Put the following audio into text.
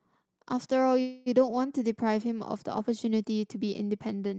after all you don't want to deprive him of the opportunity to be independent